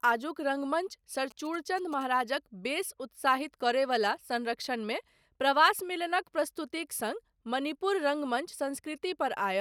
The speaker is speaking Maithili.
आजुक रङ्गमञ्च सर चूड़चन्द महराजक बेस उत्साहित करयबला संरक्षणमे प्रवास मिलनक प्रस्तुतिक सङ्ग मणिपुर रङ्गमञ्च संस्कृति पर